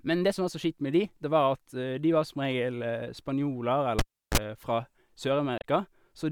Men det som var så kjipt med de, det var at de var som regel spanjoler eller fra Sør-Amerika, så